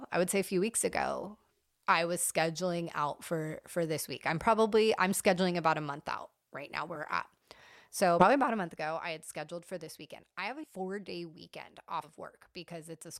I would say a few weeks ago, I was scheduling out for for this week. I'm probably I'm scheduling about a month out right now where we're at. So, probably about a month ago, I had scheduled for this weekend. I have a four day weekend off of work because it's a